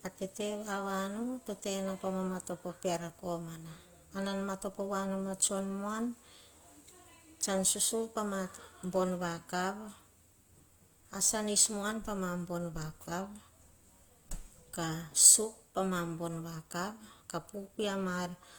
Atete vavanu to tena poh vama topo pean komana an nan vama topo voa non a tsion muan. Susuvu pama bon vakav, asah nismuan pama bon vakavu. Kah sop pama bon vakavu kah pupui a mar